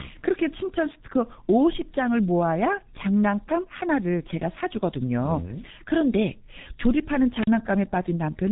그렇게 칭찬 스티커 50장을 모아야 장난감 하나를 제가 사주거든요. 네. 그런데 조립하는 장난감에 빠진 남편은